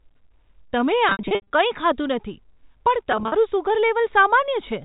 તમે આજે કંઈ ખાધું નથી, પણ તમારું સુગર લેવલ સામાન્ય છે!